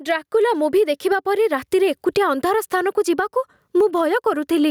Dracula movie ଦେଖିବା ପରେ, ରାତିରେ ଏକୁଟିଆ ଅନ୍ଧାର ସ୍ଥାନକୁ ଯିବାକୁ ମୁଁ ଭୟ କରୁଥିଲି।